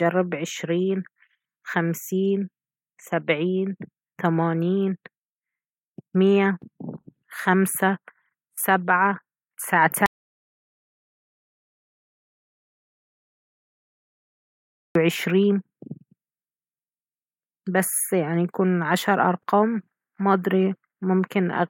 نجرب عشرين خمسين سبعين ثمانين مية خمسة سبعة تسعة وعشرين بس يعني يكون عشر ارقام مدري ممكن